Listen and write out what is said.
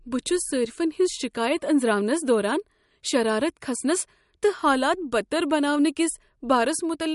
بہٕ چھس صارفن ہنٛز شکایت انزراونس دوران شرارت کھسنس تہٕ حالات بدتر بناونہٕ کس بارس متعلق